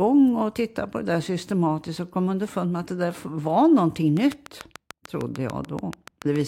igång och tittade på det där systematiskt och kom underfund med att det där var någonting nytt. Trodde jag då. Det visade